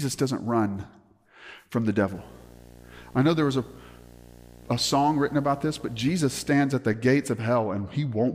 doesn't run from the devil. I know there was a, a song written about this, but Jesus stands at the gates of hell and he won't